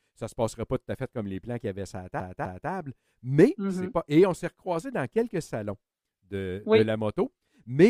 ça ne se passerait pas tout à fait comme les plans qu'il y avait sur la table, mais mm-hmm. Et on s'est recroisés dans quelques salons de, la moto. Mais